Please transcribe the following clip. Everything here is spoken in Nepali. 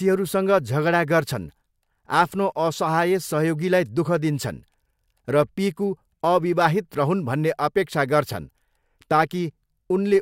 दासीहरूसँग झगडा गर्छन्, आफ्नो असहाय सहयोगीलाई दुःख दिन्छन्, र पिकु अविवाहित रहून् भन्ने अपेक्षा गर्छन् ताकि उनले